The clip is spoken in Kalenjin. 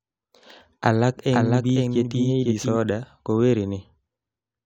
alak en biik chetinyei disorder kowireni